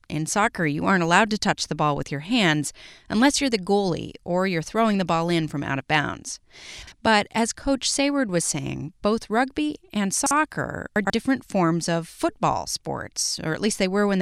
In soccer, you aren't allowed to touch the ball with your hands unless you're the goalie or you're throwing the ball in from out of bounds. But as Coach Saward was saying, both rugby and soccer are different forms of football sports, or at least they were when